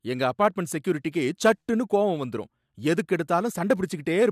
எங்க அபார்ட்மெண்ட் செக்யூரிட்டிக்கு சட்டுன்னு கோவம் வந்துரும் எதுக்கெடுத்தாலும் சண்ட பிடிச்சுகிட்டே